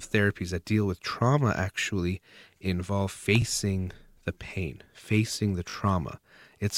therapies that deal with trauma actually involve facing the pain, facing the trauma. It's